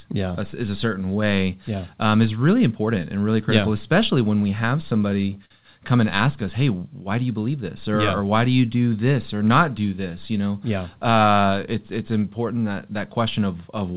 yeah. is a certain way, yeah. um, is really important and really critical, yeah. especially when we have somebody come and ask us, hey, why do you believe this, or, yeah. or why do you do this, or not do this? You know, yeah. Uh, it's it's important that that question of of